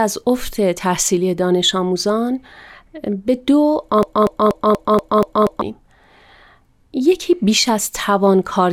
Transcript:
از افت تحصیلی دانش آموزان به دو عامل کنیم یکی بیش از توان کار